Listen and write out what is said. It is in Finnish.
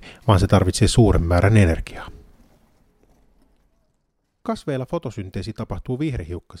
vaan se tarvitsee suuren määrän energiaa. Kasveilla fotosynteesi tapahtuu vihrehiukkasissa,